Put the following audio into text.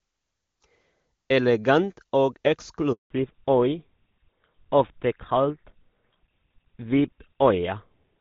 Elegant og eksklusiv øy, ofte kalt "VIP- øya".